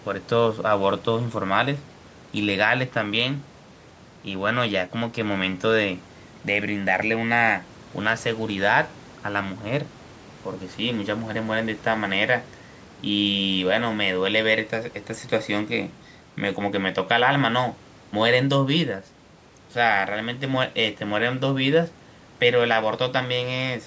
por estos abortos informales, ilegales también, y bueno, ya como que momento de, de brindarle una, una seguridad a la mujer, porque sí, muchas mujeres mueren de esta manera, y bueno, me duele ver esta, esta situación que me, como que me toca el alma, no, mueren dos vidas, o sea, realmente muer- este, mueren dos vidas, pero el aborto también es